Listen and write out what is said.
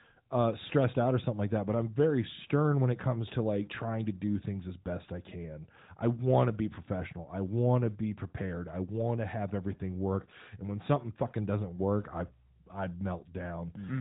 uh, stressed out or something like that. But I'm very stern when it comes to like trying to do things as best I can. I want to be professional. I want to be prepared. I want to have everything work. And when something fucking doesn't work, I I melt down. Mm-hmm.